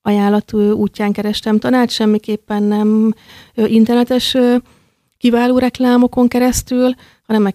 ajánlat útján kerestem tanárt, semmiképpen nem internetes kiváló reklámokon keresztül, hanem